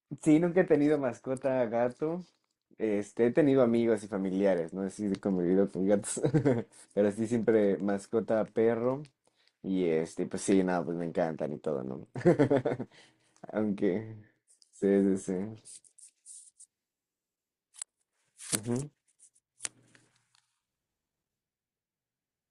Sí, nunca he tenido mascota gato. Este, he tenido amigos y familiares, no Sí, he convivido con gatos, pero sí siempre mascota perro. Y este, pues sí, nada, pues me encantan y todo, ¿no? Aunque, sí, sí, sí. Ujú.